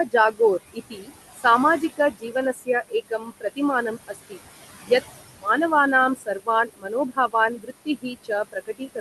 जागोर् इति सामाजिकजीवनस्य एकं प्रतिमानम् अस्ति, यत् मानवानां सर्वान् मनोभावान् वृत्तीः च प्रकटीकरोति।